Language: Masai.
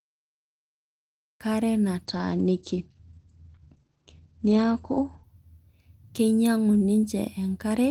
nemeeta enkare nataaniki niaku keingang'u ninche enkare